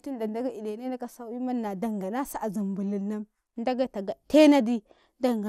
tinda ndagai ilenena ka sau'i man na danganasi azumbulunau, ndagai ta gaɗtenaɗi dan